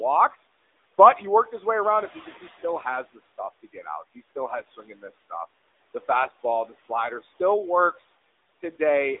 walks but he worked his way around it because he still has the stuff to get outs he still has swing and miss stuff the fastball the slider still works today